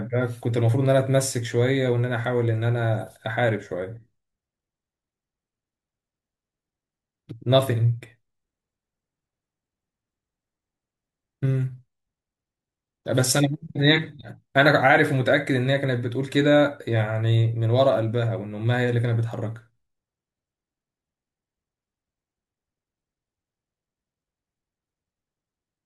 بحبها كنت المفروض ان انا اتمسك شويه وان انا احاول ان انا احارب شويه nothing مم. بس انا إن هي- انا عارف ومتاكد ان هي كانت بتقول كده يعني من وراء قلبها وان امها هي اللي كانت بتحركها